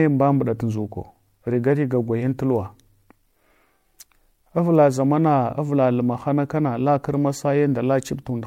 mba mbuɗa tundʒaku riga riga gutyan tu luwa avla zamana avla lamahana kana la kar masaye nda la chuɓ